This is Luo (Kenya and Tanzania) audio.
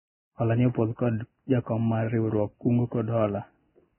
hola ni opwodhi kod jakom mar riwruog kungo kod hola